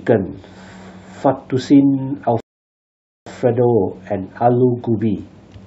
Chicken Fettuccine Alfredo and Alu Gobi